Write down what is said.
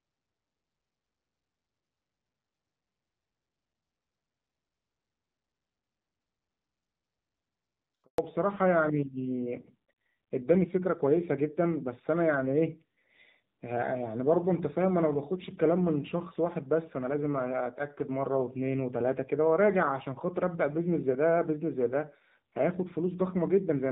بصراحة يعني اداني فكرة كويسة جدا بس انا يعني ايه يعني برضه انت فاهم انا ما باخدش الكلام من شخص واحد بس انا لازم اتاكد مره واثنين وثلاثه كده وراجع عشان خاطر ابدا بيزنس زي ده بيزنس زي ده هياخد فلوس ضخمه جدا زي